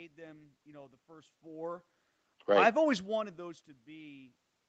made them, you know, the first four. Right. I've always wanted those to be